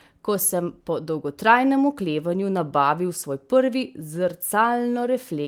ko sem po dolgotrajnem oklevanju nabavil svoj prvi zrcalnorefleksni